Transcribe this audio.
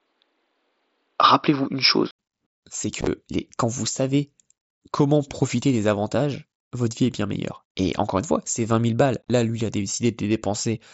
rappelez-vous une chose, c'est que les, quand vous savez comment profiter des avantages, votre vie est bien meilleure. Et encore une fois, ces 20 000 balles. Là, lui, il a décidé de les dépenser